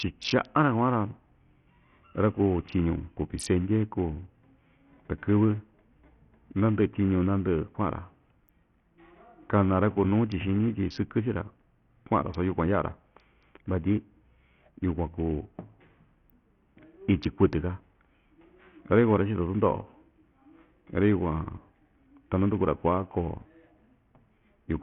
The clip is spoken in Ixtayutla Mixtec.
chi cha'a‑ra kua'an‑ra ra‑kuu tyiñu kuu pisendye kuu takɨ́vɨ nandɨ'ɨ tyiñu nandɨ'ɨ kua'an‑ra kana ra‑kuu nuu ityi xiñi ityi sɨkɨ chii‑ra kua'an‑ra so yukuan ya'a‑ra vatyi yukuan kuu ityi kuɨtɨ‑ka ra‑yukuan ra‑chito tundo'o ra‑yukuan ta nanduku‑ra ku'a koo yukuan